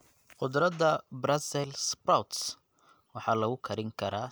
Khudradda brussels sprouts waxaa lagu karin karaa